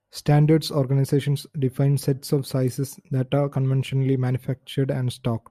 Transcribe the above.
Standards organizations define sets of sizes that are conventionally manufactured and stocked.